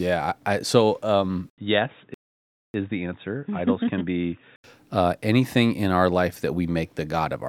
Yeah. I, I, so um, yes is the answer. Idols can be. Uh, anything in our life that we make the God of our